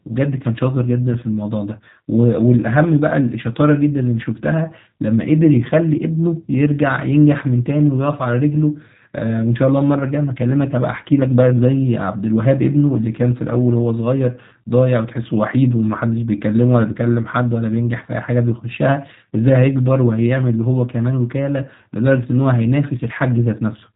وبجد كان شاطر جدا في الموضوع ده و- والاهم بقى الشطاره جدا اللي شفتها لما قدر يخلي ابنه يرجع ينجح من تاني ويقف على رجله آه، وان شاء الله المره الجايه ما اكلمك هبقى احكي لك بقى زي عبد الوهاب ابنه اللي كان في الاول هو صغير ضايع وتحسه وحيد ومحدش بيكلمه ولا بيكلم حد ولا بينجح في اي حاجه بيخشها ازاي هيكبر وهيعمل اللي هو كمان وكاله لدرجه ان هو هينافس الحاج ذات نفسه